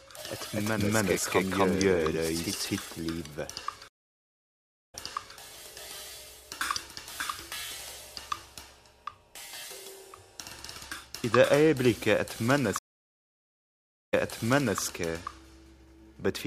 et, et menneske, menneske kan, kan gjøre i sitt, sitt liv. I det øyeblikket et menneske